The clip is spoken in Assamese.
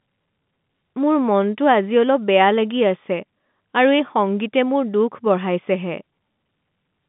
মোৰ মনটো আজি অলপ বেয়া লাগি আছে আৰু এই সংগীতে মোৰ দুখ বঢ়াইছেহে।